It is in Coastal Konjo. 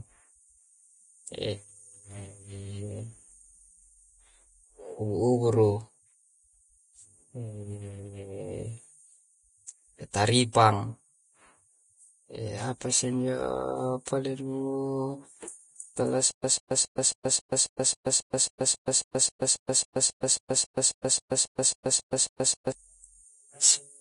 ubu'-uburu, taripang, eapasse injo pole nuuuu tallasayya